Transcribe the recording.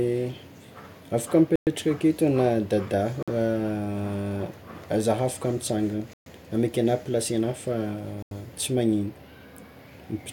Eh, afaka mipetraka aketo agnao dadà zah afaka mitsangana ameky ana plasy anah fa tsy magnino mipetrah